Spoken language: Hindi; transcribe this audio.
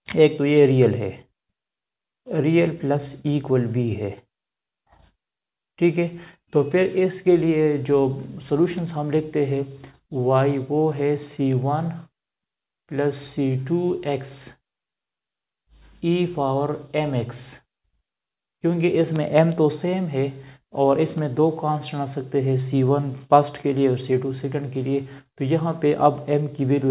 एक तो ये रियल है रियल प्लस इक्वल बी है ठीक है तो फिर इसके लिए जो सॉल्यूशंस हम लिखते हैं वाई वो है C one plus C two X E power M X क्योंकि इसमें एम तो सेम है और इसमें दो कांस्टेंट आ सकते हैं सी वन फर्स्ट के लिए और सी टू सेकेंड के लिए तो यहाँ पे अब एम की वैल्यू